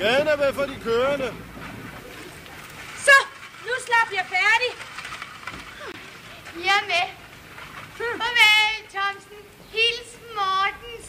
Gaden er ved for de kørende.